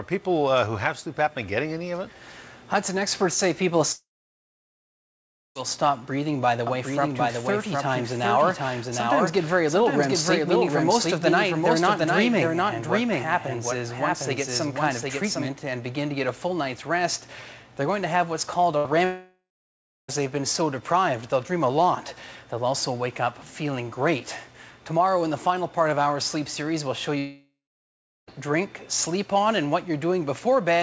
people uh, who have sleep apnea getting any of it? Hudson experts say people will stop breathing, by the way, for up to 30 times an hour sometimes get very little REM sleep, meaning for most of the night they're not dreaming. And what happens is once they get some kind of treatment and begin to get a full night's rest, they're going to have what's called a REM they've been so deprived. They'll dream a lot. They'll also wake up feeling great. Tomorrow, in the final part of our sleep series, we'll show drink, sleep on, and what you're doing before bed